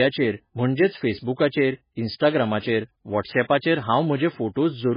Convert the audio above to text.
मिडियाचेर म्हणजेच फेसबुकाचेर, इन्स्टाग्रामाचेर, वॉट्सॅपाचेर हांव म्हजे फोटोज जरूर